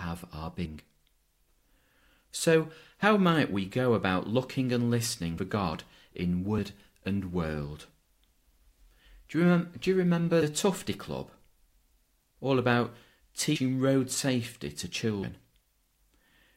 have our being. So, how might we go about looking and listening for God in word and world? Do you, remember, do you remember Tufty Club? All about teaching road safety to children.